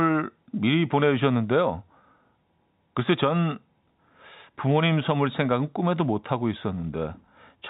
선물 미리 보내주셨는데요. 글쎄 전 부모님 선물 생각은 꿈에도 못하고 있었는데